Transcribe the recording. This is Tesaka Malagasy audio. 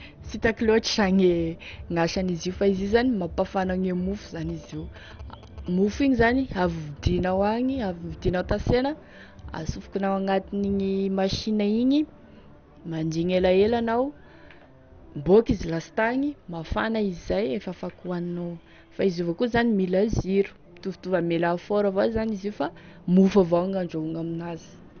sitako loatry sa gne gn'asan'izy io fa izy io zany mampafana gne mofo zany izy io, a mofo igny zany avy novidianao agny, avy novidianao tansena, asofokinao agnatin'igny machine igny, mandigny elaela anao, miboaky izy lastagny, mafana izy zay, efa afaky hoaninao, fa izy io avao koa zany mila ziro mitovitovy ame lafaoro avao izy io zany, fa mofo avao handrahoagny amin'azy.